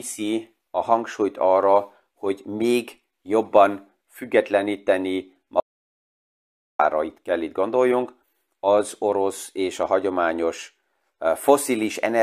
viszi a hangsúlyt arra, hogy még jobban függetleníteni Európára itt kell itt gondoljunk, az orosz és a hagyományos foszilis